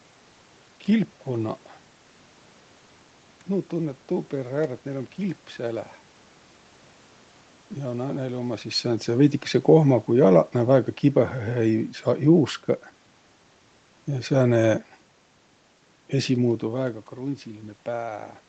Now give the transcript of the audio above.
Kilpkunnaq, nuuq tunnõt tuu perrä ärq, et näil um kilp säläh. Ja no näil ummaq sis sääntseq veidükese kohmaguq jalaq, nä väega kibõhõhe ei saaq juuskõq, ja sääne esiqmuudu, väega krundsilinõ pää.